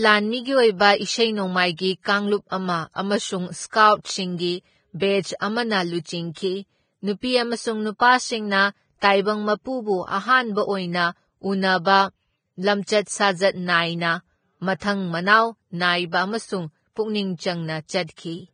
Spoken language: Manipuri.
ꯂꯥꯟꯃꯤꯒꯤ ꯑꯣꯏꯕ ꯏꯁꯩ ꯅꯣꯡꯃꯥꯏꯒꯤ ꯀꯥꯡꯂꯨꯞ ꯑꯃ ꯑꯃꯁꯨꯡ ꯁ꯭ꯀꯥꯎꯠꯁꯤꯡꯒꯤ ꯕꯦꯠꯆ ꯑꯃꯅ ꯂꯨꯆꯤꯡꯈꯤ, ꯅꯨꯄꯤ ꯑꯃꯁꯨꯡ ꯅꯨꯄꯥꯁꯤꯡꯅ ꯇꯥꯏꯕꯪ ꯃꯄꯨꯕꯨ ꯑꯍꯥꯟꯕ ꯑꯣꯏꯅ ꯎꯅꯕ ꯂꯝꯆꯠ ꯁꯥꯖꯠ ꯅꯥꯏꯅ, ꯃꯊꯪ ꯃꯅꯥꯎ ꯅꯥꯏꯕ ꯑꯃꯁꯨꯡ ꯄꯨꯛꯅꯤꯡ ꯆꯪꯅ ꯆꯠꯈꯤ꯫